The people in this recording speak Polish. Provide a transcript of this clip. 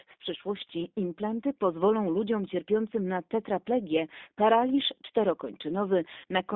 W przyszłości implanty pozwolą ludziom cierpiącym na tetraplegię, paraliż czterokończynowy, na